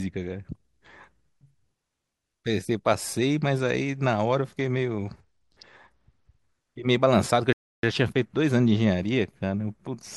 física, cara. Prestei, passei, mas aí na hora eu fiquei meio Fiquei meio balançado, que eu já tinha feito dois anos de engenharia, cara. Eu, putz,